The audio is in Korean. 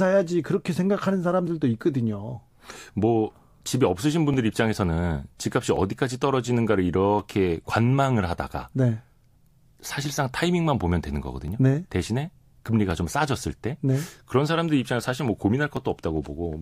사야지 그렇게 생각하는 사람들도 있거든요. 뭐 집이 없으신 분들 입장에서는 집값이 어디까지 떨어지는가를 이렇게 관망을 하다가 네. 사실상 타이밍만 보면 되는 거거든요. 네. 대신에 금리가 좀 싸졌을 때 네. 그런 사람들 입장에서 사실 뭐 고민할 것도 없다고 보고